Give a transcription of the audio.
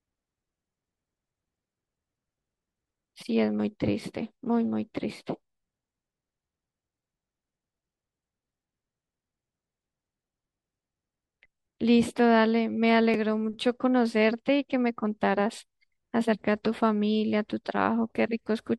Sí, es muy triste, muy, muy triste. Listo, dale. Me alegró mucho conocerte y que me contaras acerca de tu familia, tu trabajo. Qué rico escuchar